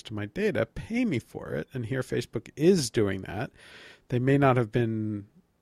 to my data, pay me for it. And here Facebook is doing that. They may not have been